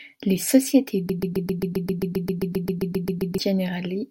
Les sociétés Generali